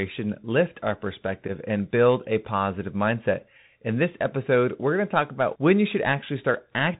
vibration, lift our perspective, and build a positive mindset. In this episode, we're going to talk about when you should actually start acting